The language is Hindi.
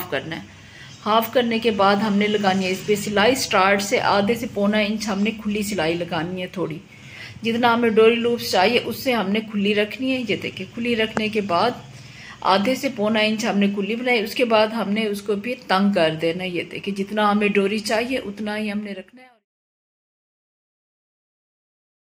करना है हाफ़ करने के बाद हमने लगानी है इस पर सिलाई स्टार्ट से आधे से पौना इंच हमने खुली सिलाई लगानी है थोड़ी जितना हमें डोरी लूप्स चाहिए उससे हमने खुली रखनी है ये देखिए खुली रखने के बाद आधे से पौना इंच हमने कुल्ली बनाई उसके बाद हमने उसको भी तंग कर देना ये देखिए जितना हमें डोरी चाहिए उतना ही हमने रखना है और एक दूसरा एक टिप ये होगी कि स्टार